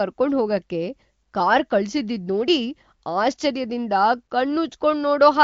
ಕರ್ಕೊಂಡ್ಹೋಗಕ್ಕೆ car ಕಳ್ಸಿದ್ದಿದ್ನೋಡಿ ಆಶ್ಚರ್ಯದಿಂದ ಕಣ್ಣುಜ್ಕೊಂಡ್‌ ನೋಡೋ